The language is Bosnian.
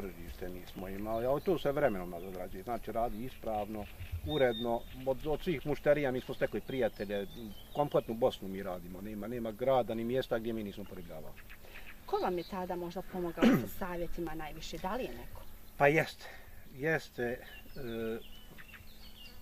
tržište, nismo imali, ali to se vremenom nas odrađuje, znači radi ispravno, uredno, od, od svih mušterija mi smo stekli prijatelje, kompletnu Bosnu mi radimo, nema, nema grada ni mjesta gdje mi nismo poribljavali. Ko vam je tada možda pomogao sa savjetima najviše, da li je neko? Pa jeste, jeste, uh, e,